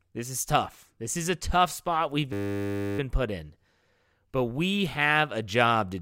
this is tough. This is a tough spot we've been put in, but we have a job to